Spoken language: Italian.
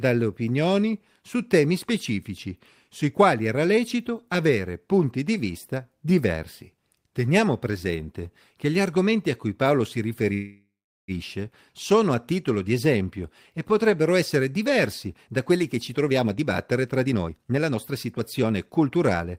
dalle opinioni su temi specifici, sui quali era lecito avere punti di vista diversi. Teniamo presente che gli argomenti a cui Paolo si riferisce sono a titolo di esempio e potrebbero essere diversi da quelli che ci troviamo a dibattere tra di noi nella nostra situazione culturale